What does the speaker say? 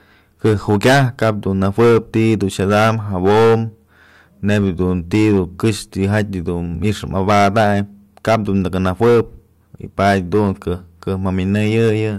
këj jukyajtë kap dun najuëb ti'i dun xadam jabom neyb dun ti'i dun këxë tijatyë i'ix mabadañ kap dun nëkë najuëb padye jadun këj maminëy yë.